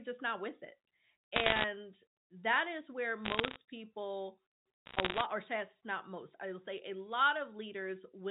just not with it. And that is where most people a lot or says not most i will say a lot of leaders